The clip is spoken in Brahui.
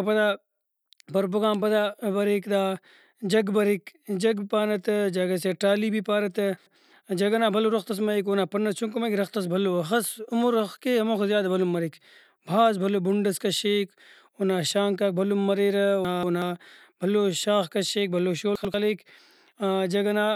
پدا پرپک آن پدا بریک دا جھگ بریک جھگ پانہ تہ جاگہ سے آ ٹالی بھی پارہ تہ جھگ ئنا بھلو رخت ئس مریک اونا پن ئس چنکو مریک رخت ئس بھلو اخس عمر کے ہموخہ زیادہ بھلن مریک بھاز بھلو بُھنڈس کشیک اونا شانکاک بھلن مریرہ اونا بھلو شاخ کشیک بھلو شولک خلیک جھگ نا